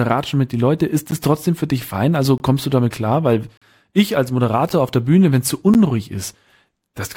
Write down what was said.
ratschen mit die Leute. Ist das trotzdem für dich fein? Also kommst du damit klar? Weil ich als Moderator auf der Bühne, wenn es zu unruhig ist, das